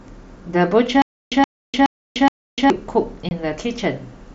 the butcher skilled cook in the kitchen